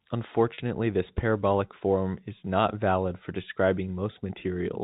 Unfortunately, this parabolic form is not valid for describing most materials.